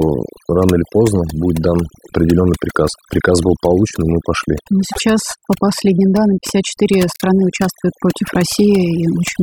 что рано или поздно будет дан определенный приказ. Приказ был получен, и мы пошли. Но ну, сейчас, по последним данным, 54 страны участвуют против России, и очень